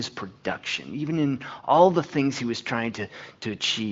production, even in all the things he was trying to, to achieve